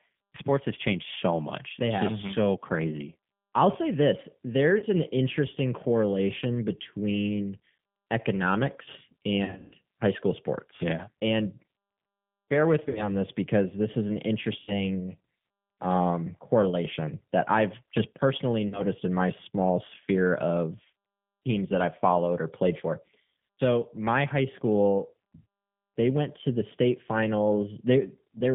sports have changed so much. They it's have. just mm-hmm. so crazy. I'll say this: there's an interesting correlation between economics and high school sports. Yeah. And bear with on this because this is an interesting um, correlation that I've just personally noticed in my small sphere of teams that I've followed or played for. So my high school, they went to the state finals. They they were